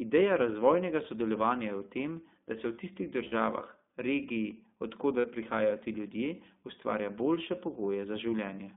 Ideja razvojnega sodelovanja je v tem, da se v tistih državah, regiji, od koder prihajajo ti ljudje, ustvarja boljše pogoje za življenje.